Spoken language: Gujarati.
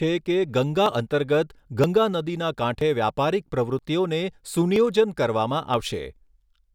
છે કે ગંગા અંતર્ગત ગંગા નદીના કાંઠે વ્યાપારિક પ્રવૃત્તિઓને સુનિયોજન કરવામાં આવશે